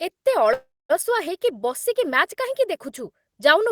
ଏତେ ଅଳସୁଆ ହେଇକି ବସିକି ମ୍ୟାଚ୍ କାହିଁକି ଦେଖୁଛୁ? ଯାଉନୁ